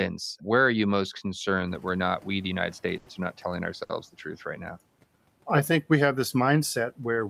Vince. Where are you most concerned that we're not we the United States are not telling ourselves the truth right now? I think we have this mindset where